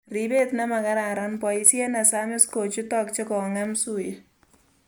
Ripe t ne makararan ,boisiet nesamisb kochutok chekongem suiye